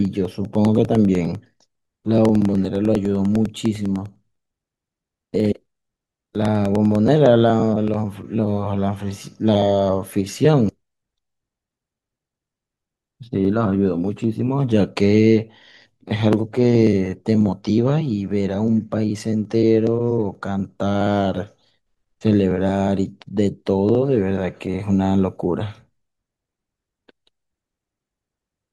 y yo supongo que también la Bombonera lo ayudó muchísimo. Eh, la Bombonera, la, los- los- la, afic- la afición, sí, los ayudó muchísimo, ya que es algo que te motiva y ver a un país entero cantar, celebrar y de todo, de verdad que es una locura.